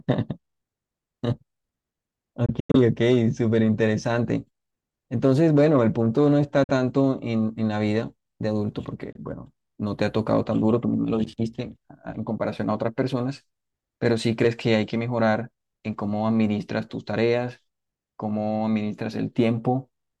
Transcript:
Ok, ok, súper interesante. Entonces, bueno, el punto no está tanto en, en la vida de adulto, porque, bueno, no te ha tocado tan duro, tú me lo dijiste, a- en comparación a otras personas, pero sí crees que hay que mejorar en cómo administras tus tareas, cómo administras el tiempo.